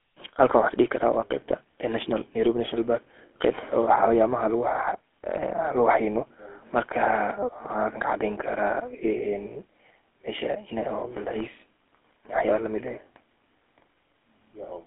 Halkan waxa is dehi karah wa Qebta national park Qeebta xawayano lagu xananeyoh kadibwaxan kacadeyni karah mesha inay waxyalaha lamit.